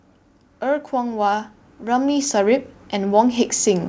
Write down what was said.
Er Kwong Wah Ramli Sarip and Wong Heck Sing